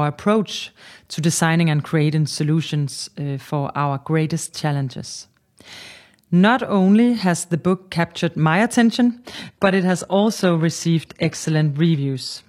approach to designing and creating solutions uh, for our greatest challenges. Not only has the book captured my attention, but it has also received excellent reviews.